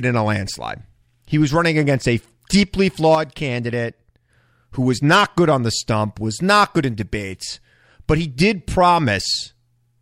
in a landslide. He was running against a deeply flawed candidate who was not good on the stump, was not good in debates, but he did promise,